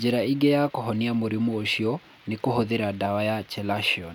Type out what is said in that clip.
Njĩra ĩngĩ ya kũhonania mũrimũ ũcio nĩ kũhũthĩra ndawa ya chelation.